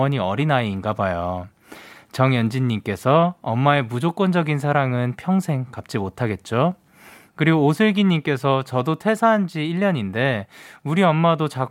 어린아이인가 봐요. 정연진님께서 엄마의 무조건적인 사랑은 평생 갚지 못하겠죠? 그리고 오슬기님께서 저도 퇴사한 지 1년인데 우리 엄마도